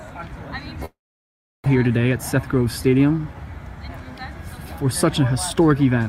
here today at Seth Grove Stadium for such a historic event.